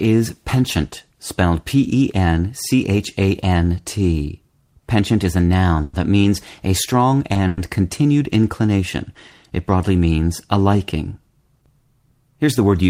is penchant, spelled P E N C H A N T. Penchant is a noun that means a strong and continued inclination. It broadly means a liking. Here's the word